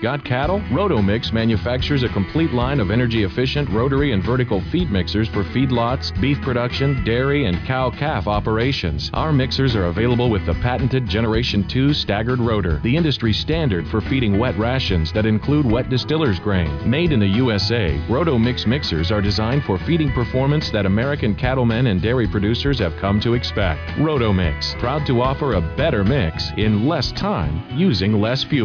Got cattle? Rotomix manufactures a complete line of energy-efficient rotary and vertical feed mixers for feedlots, beef production, dairy, and cow-calf operations. Our mixers are available with the patented Generation 2 staggered rotor, the industry standard for feeding wet rations that include wet distiller's grain. Made in the USA, Rotomix mixers are designed for feeding performance that American cattlemen and dairy producers have come to expect. Rotomix, proud to offer a better mix in less time using less fuel.